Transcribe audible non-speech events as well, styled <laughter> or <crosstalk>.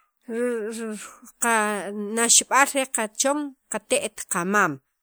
rr ri qa naxab'al re qachon qatet kamam. <noise>